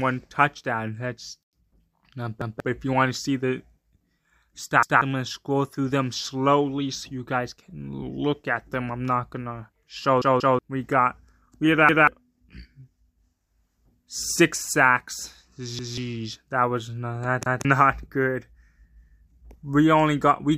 one touchdown. That's not bad. But if you want to see the stats, I'm going to scroll through them slowly so you guys can look at them. I'm not going to show them. We got, we allowed six sacks Jeez, that was no, that's not good. We only got we